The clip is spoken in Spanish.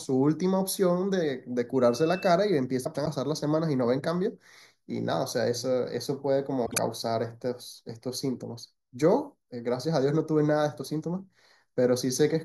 su última opción de, de curarse la cara y empiezan a pasar las semanas y no ven cambio. Y nada, o sea, eso, eso puede como causar estos, estos síntomas. Yo, eh, gracias a Dios, no tuve nada de estos síntomas, pero sí sé que es